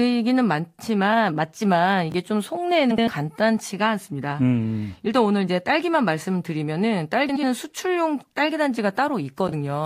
일이기는 많지만 맞지만 이게 좀 속내는 간단치가 않습니다. 음, 음. 일단 오늘 이제 딸기만 말씀드리면은 딸기는 수출용 딸기 단지가 따로 있거든요.